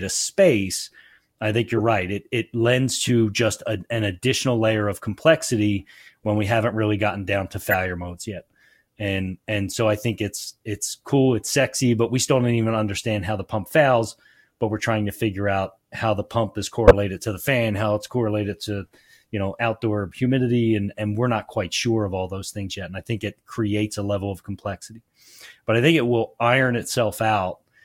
space, I think you're right. It it lends to just a, an additional layer of complexity when we haven't really gotten down to failure modes yet. And and so I think it's it's cool, it's sexy, but we still don't even understand how the pump fails, but we're trying to figure out how the pump is correlated to the fan, how it's correlated to you know outdoor humidity and and we're not quite sure of all those things yet and i think it creates a level of complexity but i think it will iron itself out